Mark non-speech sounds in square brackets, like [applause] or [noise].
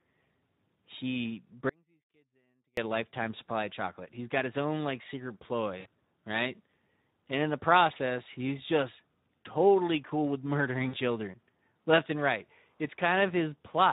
He brings get a lifetime supply of chocolate. He's got his own like secret ploy, right? And in the process, he's just totally cool with [laughs] murdering children, left and right. It's kind of his plot